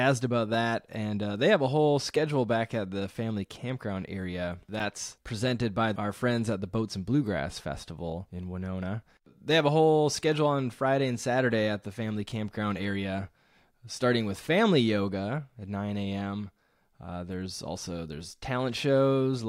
jazzed about that. And uh, they have a whole schedule back at the family campground area that's presented by our friends at the Boats and Bluegrass Festival in Winona they have a whole schedule on Friday and Saturday at the family campground area, starting with family yoga at 9 a.m. Uh, there's also there's talent shows,